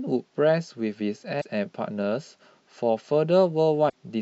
would press with its allies and partners for further worldwide